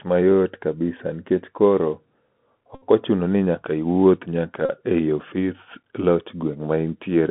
mayot kabisa nkech koro okochuno ni nyaka iwuoth nyaka e i ofis loch gweng' ma intiere.